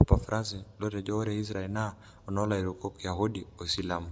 Papa Francis ,lotejo ore Israel na enolairukok, Yahudi o Silamu.